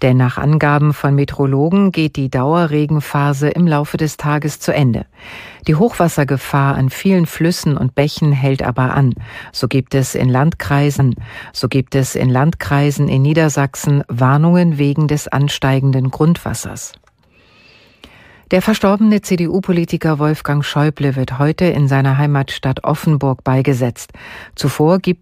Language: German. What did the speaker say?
denn nach Angaben von Metrologen geht die Dauerregenphase im Laufe des Tages zu Ende. Die Hochwassergefahr an vielen Flüssen und Bächen hält aber an. So gibt es in Landkreisen in Niedersachsen Warnungen wegen des ansteigenden Grundwassers. Der verstorbene CDU-Politiker Wolfgang Schäuble wird heute in seiner Heimatstadt Offenburg beigesetzt. Zuvor gibt